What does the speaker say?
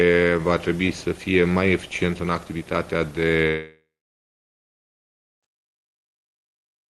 va trebui să fie mai eficient în activitatea de și pentru a nu